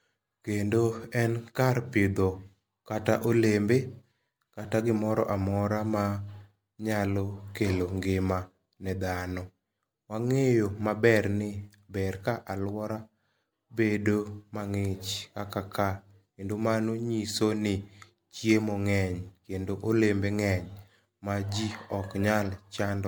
kendo en kar pidho kata olembe kata gimoro amora ma nyalo kelo ngima ne dhano. Wang'eyo maber ni ber ka aluora bedo mang'ich kaka ka kendo mano nyiso ni chiemo ng'eny kendo olembe ng'eny ma ji ok nyal chandore.